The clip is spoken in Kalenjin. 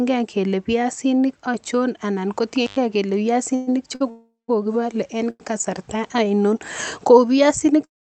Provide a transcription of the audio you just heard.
tiengei kele viasinik aichon anan viasinik che kokipalei eng kasarta ainon. Kou viasinik